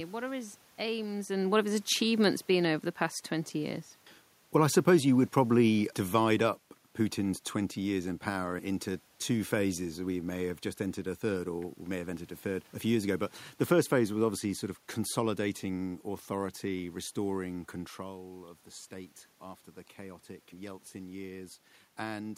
What are his aims and what have his achievements been over the past 20 years? Well, I suppose you would probably divide up Putin's 20 years in power into two phases. We may have just entered a third, or we may have entered a third a few years ago. But the first phase was obviously sort of consolidating authority, restoring control of the state after the chaotic Yeltsin years, and